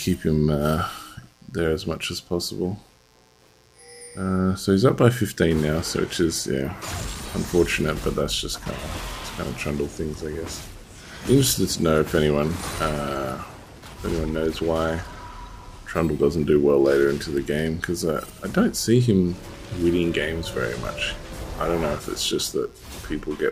keep him uh, there as much as possible. Uh, so he's up by 15 now, so which is yeah, unfortunate, but that's just kind of kind of trundle things, I guess. Interested to know if anyone uh, if anyone knows why Trundle doesn't do well later into the game because I, uh, I don't see him winning games very much. I don't know if it's just that people get